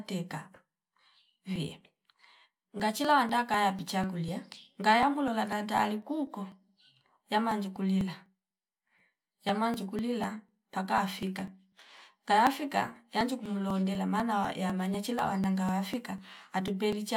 kateka viwia ngachila anda kaya kichangulia ngaya ngulola nkatali kuuko yamanji kuniha, yamanji kulila paka afika kayafika yanji kululongela maana yamanya nyechila wanangwa fika atu peli cha